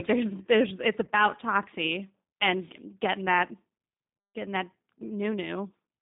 there's there's it's about Toxie and getting that getting that new new.